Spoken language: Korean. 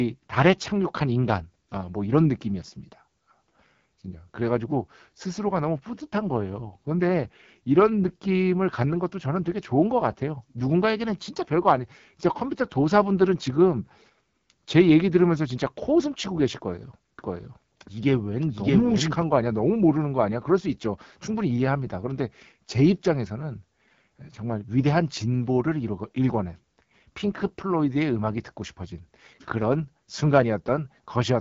달에 착륙한 인간, 아, 뭐 이런 느낌이었습니다. 진짜. 그래가지고 스스로가 너무 뿌듯한 거예요. 그런데 이런 느낌을 갖는 것도 저는 되게 좋은 것 같아요. 누군가에게는 진짜 별거 아니. 진짜 컴퓨터 도사분들은 지금 제 얘기 들으면서 진짜 코웃음 치고 계실 거예요. 이게 웬 너무 무식한 거 아니야? 너무 모르는 거 아니야? 그럴 수 있죠. 충분히 이해합니다. 그런데 제 입장에서는 정말 위대한 진보를 일궈낸 핑크 플로이드의 음악이 듣고 싶어진 그런 순간이었던